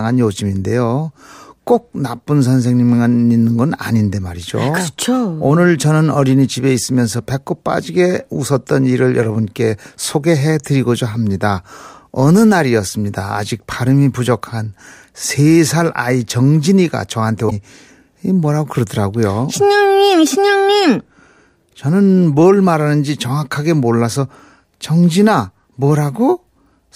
요즘인데요. 꼭 나쁜 선생님만 있는 건 아닌데 말이죠. 그렇죠. 오늘 저는 어린이집에 있으면서 배꼽 빠지게 웃었던 일을 여러분께 소개해 드리고자 합니다. 어느 날이었습니다. 아직 발음이 부족한 3살 아이 정진이가 저한테 오더니 뭐라고 그러더라고요. 신영님, 신영님. 저는 뭘 말하는지 정확하게 몰라서 정진아, 뭐라고?